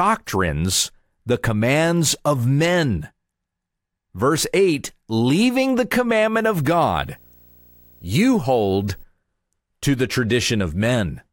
doctrines the commands of men. Verse 8 Leaving the commandment of God, you hold to the tradition of men.